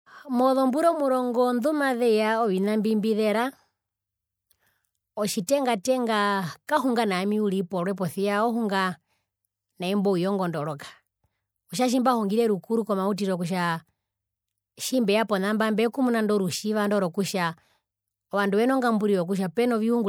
Mozombura omurongo ndumazeya ovina mbimbizera otjitenga tenga kahunga naami porwe posia ohunga naimbouye ongondoroka otja tjimbahungire rukuru komautiro kutja tjimbeya pona mba mbekumuna indo rutjiva rokutja ovandu veno ngamburiro yokutja peno viungura